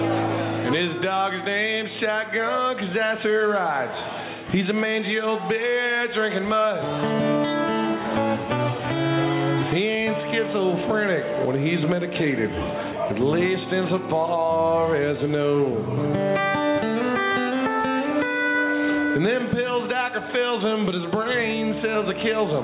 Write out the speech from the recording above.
his dog's name's named Shotgun, cause that's her ride. rides. He's a mangy old bear drinking mud. He ain't schizophrenic when he's medicated, at least insofar as I know. And them pills doctor fills him, but his brain cells it kills him.